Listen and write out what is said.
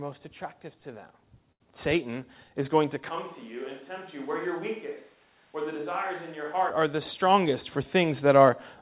most attractive to them. Satan is going to come to you and tempt you where you're weakest, where the desires in your heart are the strongest for things that are